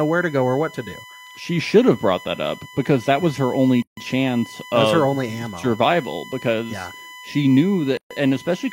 know where to go or what to do." she should have brought that up because that was her only chance that was her only ammo survival because yeah. she knew that and especially